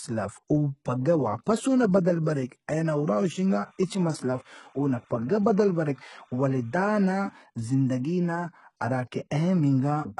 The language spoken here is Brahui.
مسلہ اف اوپھگہ واپس اونا بدل بریک، اینا ہُر ہُشنگا ہچ مسلہ اف۔ اونا پھگہ بدل بریک۔ ولے دانا زندگی نا ہراکہ اہم انگا